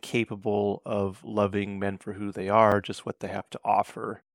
incapable of loving men for who they are, just what they have to offer.